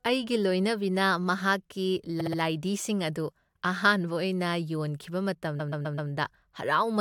ꯑꯩꯒꯤ ꯂꯣꯏꯅꯕꯤꯅ ꯃꯍꯥꯛꯀꯤ ꯂꯥꯏꯙꯤꯁꯤꯡ ꯑꯗꯨ ꯑꯍꯥꯟꯕ ꯑꯣꯏꯅ ꯌꯣꯟꯈꯤꯕ ꯃꯇꯝꯗ ꯍꯔꯥꯎꯃꯟꯗꯅ